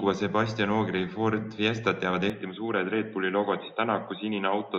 Sebastien Ogier' Ford Fiestat jäävad ehtima suured Red Bulli logod, siis Tänaku sinine auto